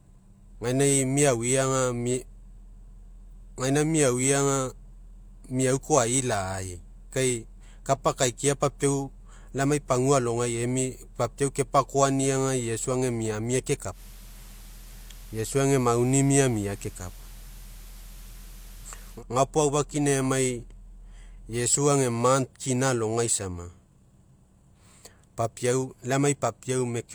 gaina miaui aga egaina miaui aga miau koai lai, kai kapa akia papiau lai emai pagua alogai papiau kepakoania ga, iesu ega miamia kekapa. Iesu mauni miamia kekapa. Gapuo aufakina emai, iesu ega kina alogai sama, papiau, lai emai papiau mekeo